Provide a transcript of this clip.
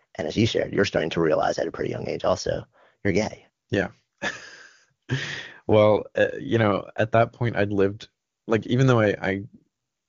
And as you shared, you're starting to realize at a pretty young age also you're gay. Yeah. well, uh, you know, at that point, I'd lived like even though I, I